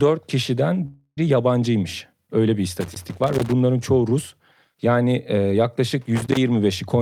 dört kişiden biri yabancıymış. Öyle bir istatistik var ve bunların çoğu Rus. Yani e, yaklaşık %25'i Konya